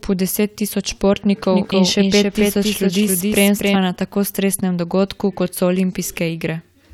kupu deset tisoč športnikov in še pet tisoč ljudi iz spremstva na tako stresnem dogodku, kot so olimpijske igre ...